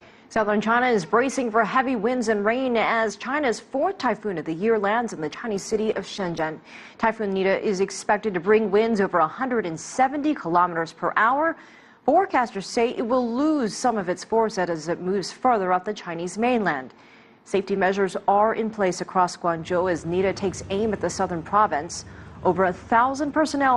Southern China is bracing for heavy winds and rain as China's fourth typhoon of the year lands in the Chinese city of Shenzhen. Typhoon Nida is expected to bring winds over 170 kilometers per hour. Forecasters say it will lose some of its force as it moves further up the Chinese mainland. Safety measures are in place across Guangzhou as Nida takes aim at the southern province. Over a thousand personnel